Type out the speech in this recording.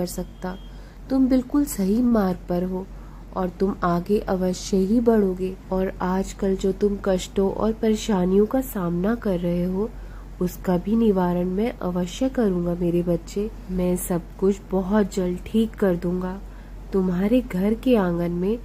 कर सकता तुम बिल्कुल सही मार्ग पर हो और तुम आगे अवश्य ही बढ़ोगे और आजकल जो तुम कष्टों और परेशानियों का सामना कर रहे हो उसका भी निवारण मैं अवश्य करूँगा मेरे बच्चे मैं सब कुछ बहुत जल्द ठीक कर दूंगा तुम्हारे घर के आंगन में